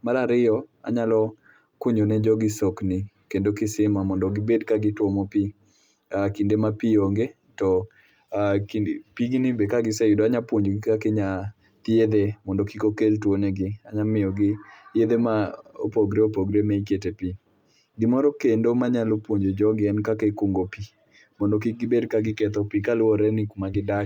Mar ariyo anyalo kunyo ni jogi sokni kendo kisima mondo gibed ka gituomo pi kinde ma pi onge. Pigni be kagiseyudo anyalo pion jogi kaka inyalo thiedhe mondo kik okel tuo negi, anyalo miyogi yedhe mopogore opogore miketo e pi. Gimoro kendo ma anyalo puonjo jogi en kaka ikungo pi, mondo kik kibed ka giketho pi kaluwore ni kuma gidakie